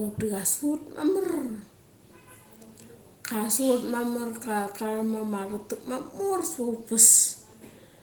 da ka suat mamar. Karak ama aratak ma mor savat out pas.